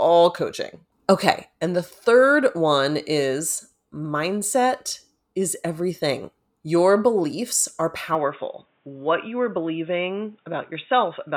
all coaching. Okay. And the third one is mindset is everything. Your beliefs are powerful. What you are believing about yourself,